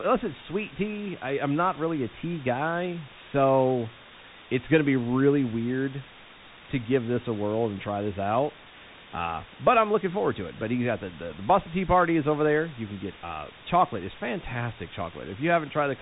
unless it's sweet tea. I, I'm not really a tea guy, so it's going to be really weird to give this a whirl and try this out. Uh, but I'm looking forward to it. But he's got the, the, the Boston Tea Party is over there. You can get uh, chocolate. It's fantastic chocolate. If you haven't tried the